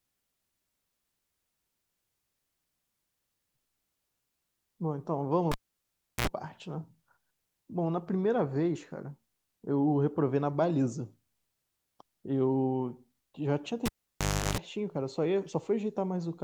Bom, então, vamos parte, né? Bom, na primeira vez, cara, eu reprovei na baliza. Eu já tinha certinho, cara. Só ia, só fui ajeitar mais o